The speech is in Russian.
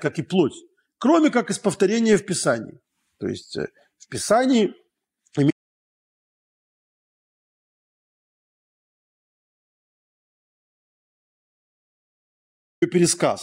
как и плоть, кроме как из повторения в Писании. То есть э, в Писании имеется ее пересказ